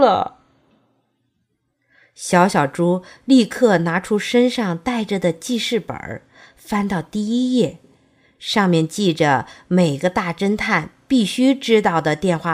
了。小小猪立刻拿出身上带着的记事本，翻到第一页，上面记着每个大侦探必须知道的电话